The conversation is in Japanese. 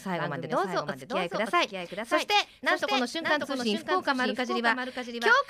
番組の最後までどうぞお付き合いくださいそしてなんとこの瞬間通信福岡丸かじりは